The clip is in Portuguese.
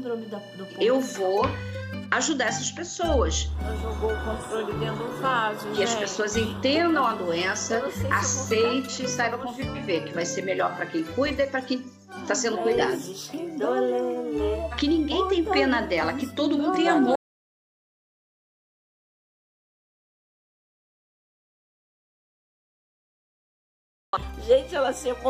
do pânico. Eu vou ajudar essas pessoas. Ela jogou o controle dentro do vaso. Que gente. as pessoas entendam a doença, aceitem e saibam conviver, que vai ser melhor para quem cuida e para quem está sendo cuidado. Que ninguém tem pena dela, que todo mundo tem amor Gente, ela se